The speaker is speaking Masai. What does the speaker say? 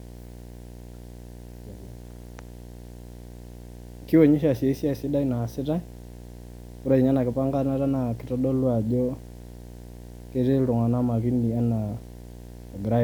ketodolu esiai sidai naasitae ore inye enakimpankanata naa keitodolu ajo ketii iltung'anak makini enaa egirae